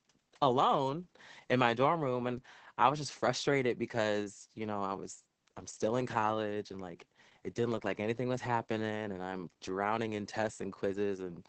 alone in my dorm room and I was just frustrated because, you know, I was I'm still in college and like it didn't look like anything was happening and I'm drowning in tests and quizzes and